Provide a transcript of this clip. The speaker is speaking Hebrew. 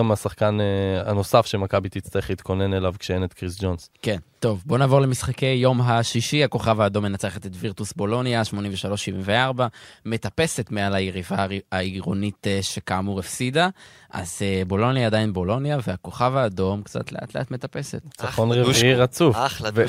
גם השחקן אה, הנוסף שמכבי תצטרך להתכונן אליו כשאין את קריס ג'ונס. כן, טוב, בואו נעבור למשחקי יום השישי, הכוכב האדום מנצחת את וירטוס בולוניה, 83-74, מטפסת מעל היריבה העירונית אה, שכאמור הפסידה. אז בולוניה עדיין בולוניה, והכוכב האדום קצת לאט לאט מטפסת. ניצחון רביעי. דושקו. יאיר רצוף. אחלה דושקו.